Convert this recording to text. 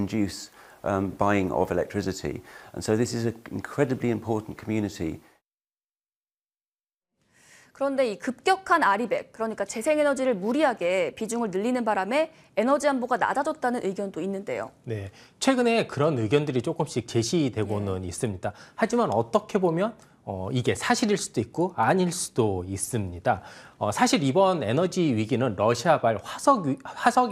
use um, buying of electricity. And so this is an incredibly important community. 그런데 이 급격한 아리백, 그러니까 재생에너지를 무리하게 비중을 늘리는 바람에 에너지 안보가 낮아졌다는 의견도 있는데요. 네, 최근에 그런 의견들이 조금씩 제시되고는 네. 있습니다. 하지만 어떻게 보면 어, 이게 사실일 수도 있고 아닐 수도 있습니다. 어, 사실 이번 에너지 위기는 러시아발 화석, 화석